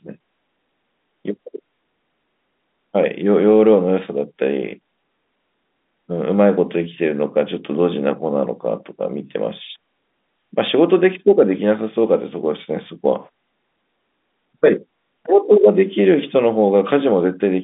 ね。よはい、よ容量の良さだったり、うんうまいことできてるのか、ちょっとドジな子なのかとか見てますし、まあ、仕事できそうかできなさそうかってところですね、そこは。やっぱり、仕事ができる人の方が家事も絶対で